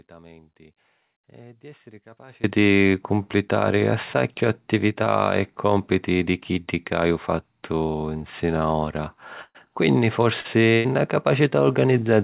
completamenti di cumplitari assai chiù attività e còmpiti di chiddi ca haiu fattu nsina ora. Quinni, forsi, na capacità organizzativa